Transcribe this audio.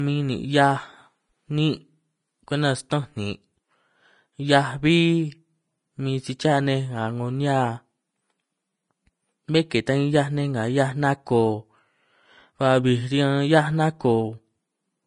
min nin' hiaj nin' kwenta stanj nin', hiaj bbí min si cha nej nga 'ngo nihia bé ke ta 'hiaj nej nga hiaj nako, ba bij riñan hiaj nako